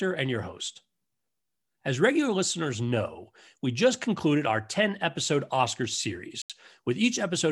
and your host. As regular listeners know, we just concluded our 10 episode Oscar series, with each episode